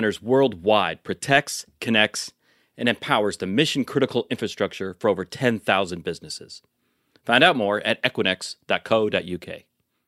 centers worldwide protects, connects, and empowers the mission critical infrastructure for over 10,000 businesses. Find out more at equinix.co.uk.